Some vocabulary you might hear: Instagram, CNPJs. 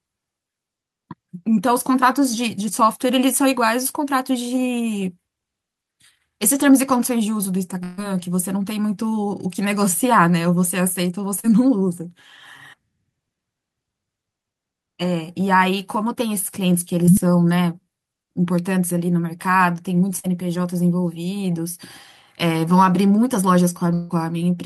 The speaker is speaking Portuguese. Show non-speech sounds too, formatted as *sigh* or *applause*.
Então os contratos de, de software eles são iguais aos contratos de esses termos e condições de uso do Instagram, que você não tem muito o que negociar, né? Ou você aceita ou você *laughs* não usa. É, E aí, como tem esses clientes que eles são, né? importantes ali no mercado, tem muitos CNPJs envolvidos, é, vão abrir muitas lojas com a, com a minha